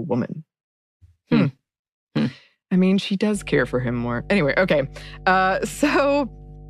woman. Hmm. hmm. hmm. I mean, she does care for him more. Anyway, okay. Uh, so